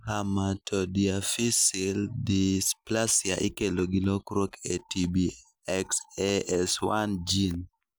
hematodiaphyseal dysplasia ikelo gi lokruok e TBXAS1 gene